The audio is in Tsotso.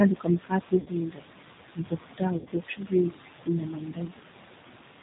wahardika mukasi ya khulinda inzofu tawe, inzofu shuve inyama indayi ta.